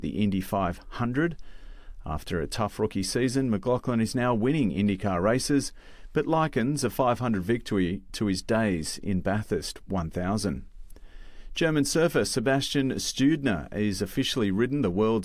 the Indy 500. After a tough rookie season, McLaughlin is now winning IndyCar races, but likens a 500 victory to his days in Bathurst 1000. German surfer Sebastian Steudtner is officially ridden the world's